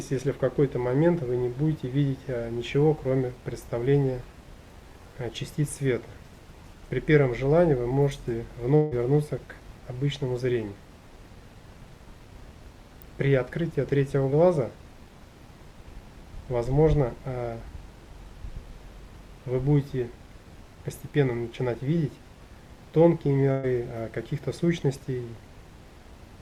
если в какой-то момент вы не будете видеть э, ничего, кроме представления э, частиц света. При первом желании вы можете вновь вернуться к обычному зрению. При открытии третьего глаза, возможно, вы будете постепенно начинать видеть тонкие миры, а, каких-то сущностей,